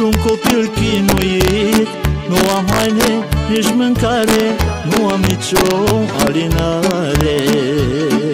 un copil chinuit Nu am haine, nici mâncare Nu am nicio alinare